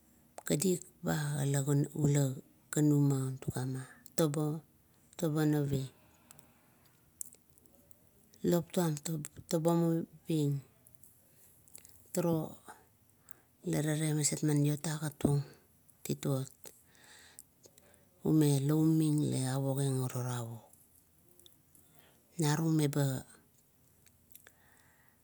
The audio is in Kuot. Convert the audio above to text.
Kadik ba ula ganu maun, to ga tobonaving. Lop tuam tobomiving, tunu la tale maset man iot agat tung titot, ume louming la a wogeng iro ravuk. Na rung meba